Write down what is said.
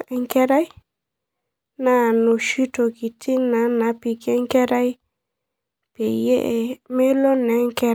enkerai na noshitokitin napiki enkerai pemelo na enkerai